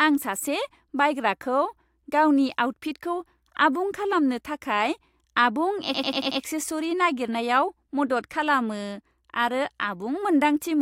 आं सासे बायग्राखौ गावनि आउटफिटखौ आबुं खालामनो थाखाय आबुं एक्सेसरी नागिरनायाव मदद खालामो, आरो आबुं मोन्दांथि